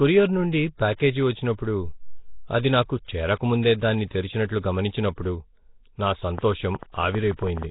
Courier నుండి package వచ్చినప్పుడు, అది నాకు చేరకముందే దాన్ని తెరిచినట్లు గమనించినప్పుడు నా సంతోషం ఆవిరై పోయింది.